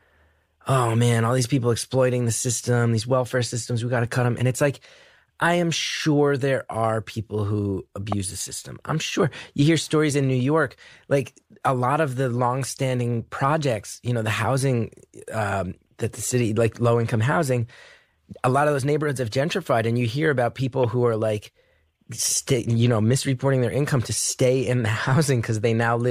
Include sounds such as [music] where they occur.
Oh man, all these people exploiting the system, these welfare systems, we got to cut them. And it's like, I am sure there are people who abuse the system. I'm sure you hear stories in New York, like a lot of the longstanding projects, you know, the housing um, that the city, like low income housing, a lot of those neighborhoods have gentrified, and you hear about people who are like, stay, you know, misreporting their income to stay in the [laughs] housing because they now live